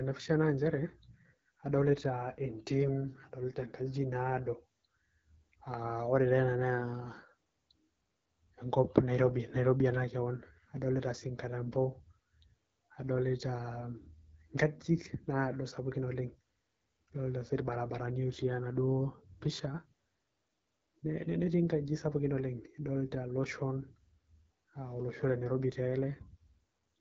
tenapisha naa inchere adolita entim, adolita inkajijik naado uh ore taa ena naa enkop nairobi, nairobi ena kewon adolita sii inkatambo adolita inkajijik naado sapukin oleng adolita sii irbarabarani otii enaduo pisha netii inkajijik sapukin oleng adolta iloshon uh, olosho le nairobi taa ele